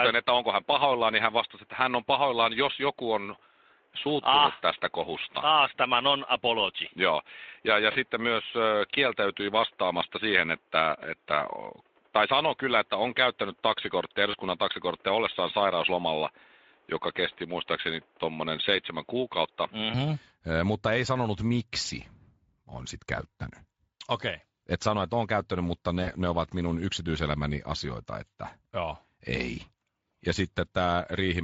Kuten, että onko hän pahoillaan, niin hän vastasi, että hän on pahoillaan, jos joku on suuttunut ah, tästä kohusta. Taas tämä non-apology. Joo, ja, ja sitten myös kieltäytyi vastaamasta siihen, että, että, tai sanoi kyllä, että on käyttänyt taksikorttia, eduskunnan taksikorttia ollessaan sairauslomalla, joka kesti muistaakseni tuommoinen seitsemän kuukautta, mm-hmm. mutta ei sanonut miksi on sitten käyttänyt. Okei. Okay. Et sano, että on käyttänyt, mutta ne, ne ovat minun yksityiselämäni asioita, että Joo. ei. Ja sitten tämä Riihimäen